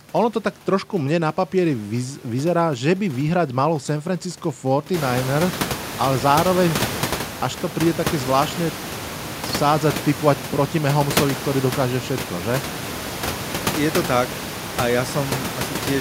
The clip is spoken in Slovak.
ono to tak trošku mne na papieri vyz, vyzerá, že by vyhrať malo San Francisco 49ers, ale zároveň až to príde také zvláštne sádzať, typovať proti Mahomesovi, ktorý dokáže všetko, že? Je to tak a ja som asi tiež